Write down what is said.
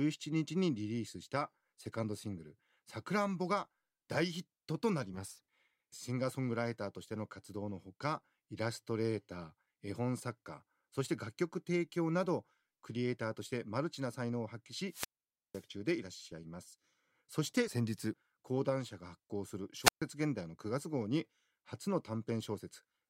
17日にリリースしたセカンドシングル、さくらんぼが大ヒットとなります。シンガーソングライターとしての活動のほか、イラストレーター、絵本作家、そして楽曲提供など、クリエイターとしてマルチな才能を発揮し、中でいらっしゃいます。そして先日、講談社が発行する小説現代の9月号に、初の短編小説、